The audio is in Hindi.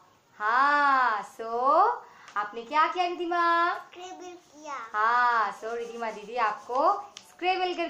हाँ सो so, आपने क्या किया रिधिमा स्क्रेबल किया हाँ सो so, रिधिमा दीदी आपको स्क्रेबल